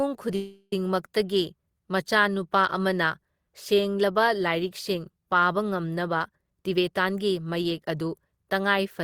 ꯏꯃꯨꯡ ꯈꯨꯗꯤꯡꯃꯛꯇꯒꯤ ꯃꯆꯥꯅꯨꯄꯥ ꯑꯃꯅ ꯁꯦꯡꯂꯕ ꯂꯥꯏꯔꯤꯛꯁꯤꯡ ꯄꯥꯕ ꯉꯝꯅꯕ ꯇꯤꯕꯦꯇꯥꯟꯒꯤ ꯃꯌꯦꯛ ꯑꯗꯨ ꯇꯉꯥꯏ